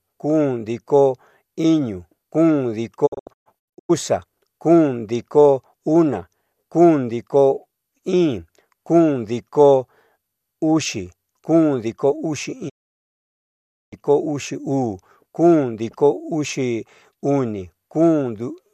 kon diko iño, kondiko uxa, kom diko ana, kom diko íín, kom diko uxi, kom diko uxi diko uxi uu, kom diko uxi oni ko